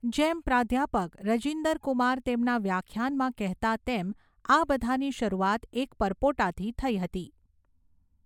જેમ પ્રાધ્યાપક રજિન્દર કુમાર તેમના વ્યાખ્યાનમાં કહેતા તેમ, આ બધાની શરૂઆત એક પરપોટાથી થઈ હતી.